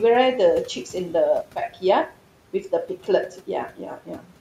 rear the chicks in the backyard with the piglet ya ya ya